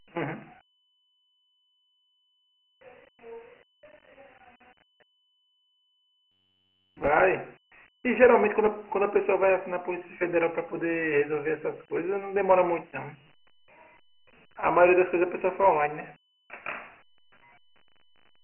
Uhum. Vai. E geralmente quando a, quando a pessoa vai assim na Polícia Federal para poder resolver essas coisas, não demora muito, não. A maioria das coisas a pessoa faz online, né?